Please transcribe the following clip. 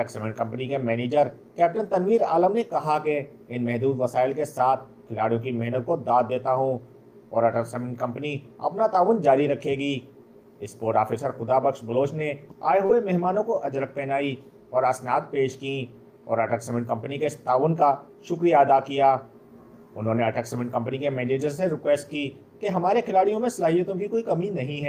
cement company के manager captain Tanveer Alam ने कहा कि इन महदूद वसाइल के साथ खिलाड़ियों की मेहनत को दाद देता हूँ और अटक सीमेंट कंपनी अपना ताउन जारी रखेगी स्पोर्ट ऑफिसर खुदाबख्श बलोच ने आए हुए मेहमानों को अजरक पहनाई और असनाद पेश की और अटक सीमेंट कंपनी के ताउन का शुक्रिया अदा किया उन्होंने अटक सीमेंट कंपनी के मैनेजर से रिक्वेस्ट की कि हमारे खिलाड़ियों में सलाहियतों की कोई कमी नहीं